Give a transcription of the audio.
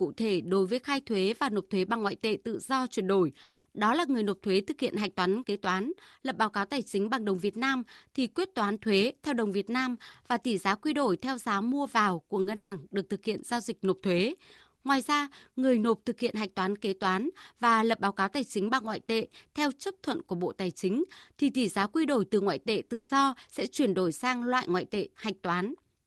cụ thể đối với khai thuế và nộp thuế bằng ngoại tệ tự do chuyển đổi. Đó là người nộp thuế thực hiện hạch toán kế toán, lập báo cáo tài chính bằng đồng Việt Nam thì quyết toán thuế theo đồng Việt Nam và tỷ giá quy đổi theo giá mua vào của ngân được thực hiện giao dịch nộp thuế. Ngoài ra, người nộp thực hiện hạch toán kế toán và lập báo cáo tài chính bằng ngoại tệ theo chấp thuận của Bộ Tài chính thì tỷ giá quy đổi từ ngoại tệ do sẽ chuyển đổi sang loại ngoại tệ hạch toán.